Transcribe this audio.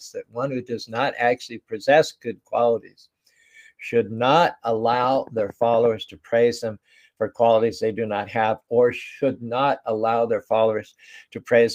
that one who does not actually possess good qualities should not allow their followers to praise them for qualities they do not have, or should not allow their followers to praise